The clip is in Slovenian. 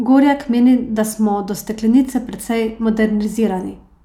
Gorjak meni, da smo do steklenice precej modernizirani.